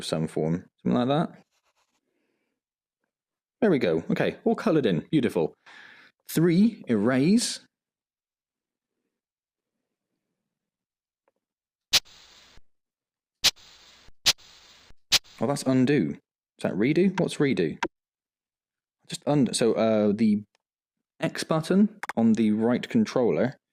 of some form. Something like that. There we go. Okay, all coloured in. Beautiful. Three, erase. Well, oh, that's undo. Is that redo? What's redo? Just undo. So uh, the X button on the right controller